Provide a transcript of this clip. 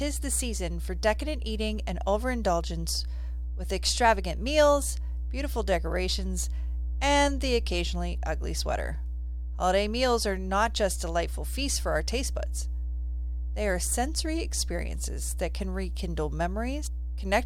tis the season for decadent eating and overindulgence with extravagant meals, beautiful decorations, and the occasionally ugly sweater. Holiday meals are not just delightful feasts for our taste buds. They are sensory experiences that can rekindle memories, connect